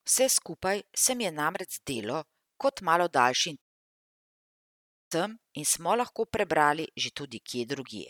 Vse skupaj se mi je namreč zdelo kot malo daljši sem in smo lahko prebrali že tudi kje drugje.